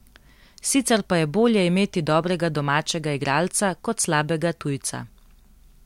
Sicer pa je bolje imeti dobrega domačega igralca kot slabega tujca.